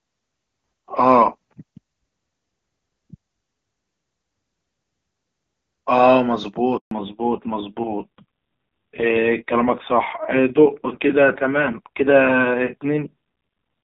اه اه مظبوط مظبوط مظبوط إيه كلامك صح إيه دق كده تمام كده اتنين